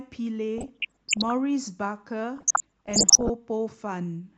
Pillay Maurice Baker and Ho Poh Fun